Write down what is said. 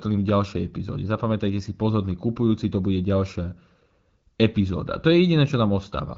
v ďalšej epizóde. Zapamätajte si pozorný kupujúci, to bude ďalšia epizóda. To je jediné, čo nám ostáva.